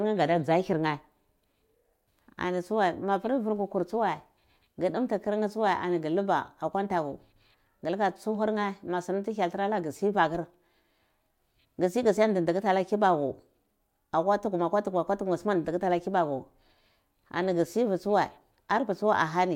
nheh adah dzal hyrir nheh ani tsuwa ma pir vir ku kur tsuwai gu dumtu kurne tsuwai ani gu luka akwa ntakwu gu lukwa ntsuhur nheh ani ghu luba tu hyel gu si ga siati ndidihutu ala kibaku akwu tuhum gu ndihutum ala kibaku ani gu sivi tsuwai arpae tsu ani ahani